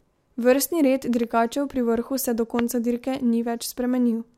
Vrstni red dirkačev pri vrhu se do konca dirke ni več spremenil.